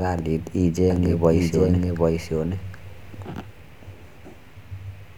serekalit ichenge paishonik